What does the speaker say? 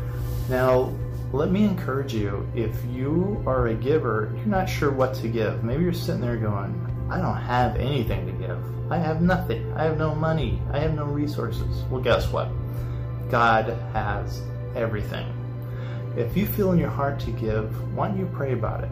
Now, let me encourage you if you are a giver, you're not sure what to give. Maybe you're sitting there going, I don't have anything to give. I have nothing. I have no money. I have no resources. Well, guess what? God has everything. If you feel in your heart to give, why don't you pray about it?